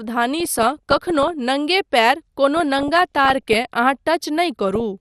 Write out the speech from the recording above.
सावधानीसँ कखनो नंगे पयर कोनो नङ्गा तारकेँ अहाँ टच नहि करू।